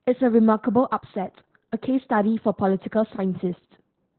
it's a remarkable upset a case study for political scientists